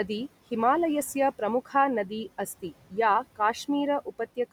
नदी हिमालयस्य प्रमुखा नदी अस्ति या काश्मीर उपत्यकायां